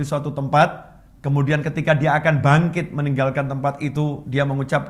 suatu tempat, Kemudian ketika dia akan bangkit meninggalkan tempat itu, dia mengucapkan